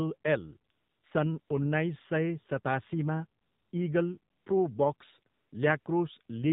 सन् उन्नाइस सय सतासीमा इगल प्रो बक्स ल्याक्रोस